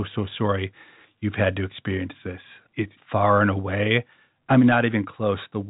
so sorry you've had to experience this. It's far and away I'm not even close the